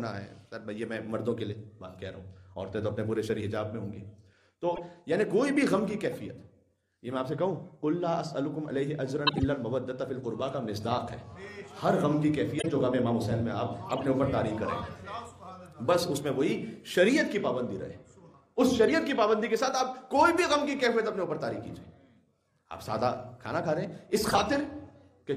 है सर भाई ये मैं मर्दों के लिए बात कह रहा हूँ औरतें तो अपने पूरे शरी हिजाब में होंगी तो यानी कोई भी गम की कैफियत ये मैं आपसे कहूँ कुल्लाकुम अजरन मवदत का मजदाक है हर गम की कैफियत जो गम इमाम हुसैन में आप अपने ऊपर तारीफ करें बस उसमें वही शरीयत की पाबंदी रहे उस शरीयत की पाबंदी के साथ आप कोई भी गम की कैफियत अपने ऊपर तारीफ कीजिए आप सादा खाना खा रहे हैं इस खातिर कि